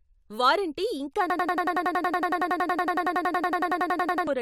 warranty ఇంకా మార్చుకోరంటే